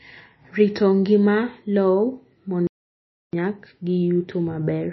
Rito ngima lowo mondo nyak gi yuto maber.